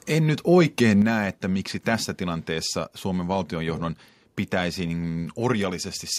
en nyt oikein näe, että miksi tässä tilanteessa Suomen valtionjohdon pitäisi niin orjallisesti